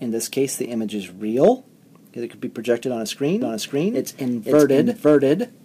In this case, the image is real, because it could be projected on a screen. It's inverted,